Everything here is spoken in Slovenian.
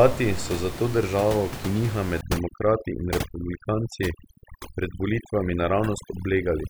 so zato državo, ki niha med demokrati in republikanci, pred volitvami naravnost oblegali.